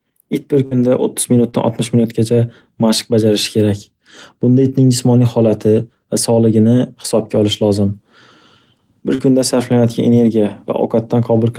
It bir kunda o'ttiz minutdan oltmish minutgacha mashq bajarish kerak. Bunda itning jismoniy holati va sog'ligini hisobga olish lozim. Bir kunda sarflanayotgan energiya va ovqatdan qabul